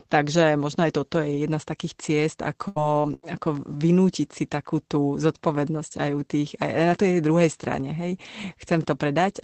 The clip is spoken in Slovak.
Takže možno aj toto je jedna z takých ciest, ako, ako vynútiť si takú tú zodpovednosť aj u tých, aj na tej druhej strane. Hej. Chcem to predať